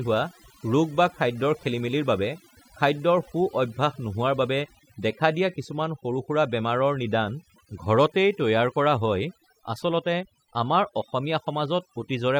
হোৱা ৰোগ বা খাদ্যৰ খেলিমেলিৰ বাবে খাদ্যৰ সু অভ্যাস নোহোৱাৰ বাবে দেখা দিয়া কিছুমান সৰু-সুৰা বেমাৰৰ নিদান ঘৰতেই তৈয়াৰ কৰা হয় আচলতে আমাৰ অসমীয়া সমাজত অতীজৰে